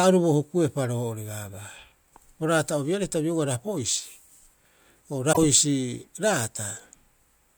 oruboo kukuepa roo'ore baabaa. O boraata'obiarei hita biogaa rapoisi, rapoisi raata